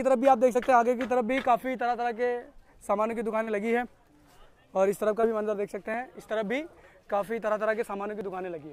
तरफ भी आप देख सकते हैं आगे की तरफ भी काफ़ी तरह तरह के सामानों की दुकानें लगी है और इस तरफ का भी मंजर देख सकते हैं इस तरफ भी काफ़ी तरह तरह के सामानों की दुकानें लगी है